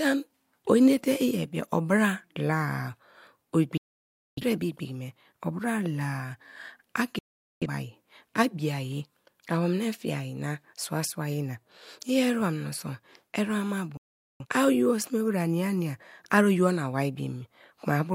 onete i ebia obra la-a a ke ba-ai, a bi-ai, awome na fiai na, suasua na, i ere ba mioso erem abo ayio sme wer ania nia ai-yuo na wari buemi kuma a bro